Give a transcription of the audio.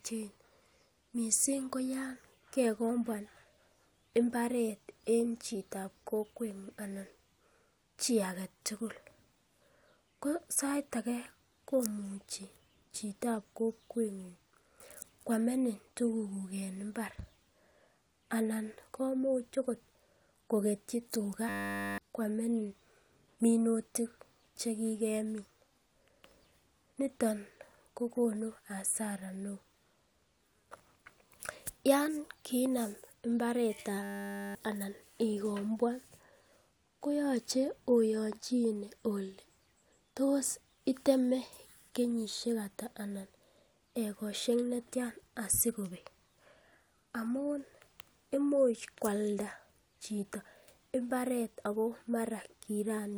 eechen mising ko yan kegombwan mbaret en chitab kokweng'ung anan chi agetugul ko sait age komuchi chitab kokweng'ung koamenin tugukuk en mbar anan komuch agot kogetyi tuga koamanini minutik che kigemin. Niton kogonu hasara neo. Yan kiinam mbaret ab anan igomboan koyoche oyonchine ole tos iteme keyishek ata anan egosiek ne tyan asikobek? Amun imuch koalda chito mbaret ago mara